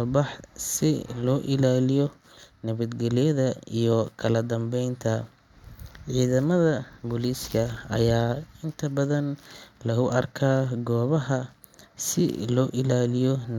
si loo ilaliyo nabadgeliyada iyo kaladambeynta, cidamada poliska aya intabadhan lagu arka gobaha si loo ilaliyo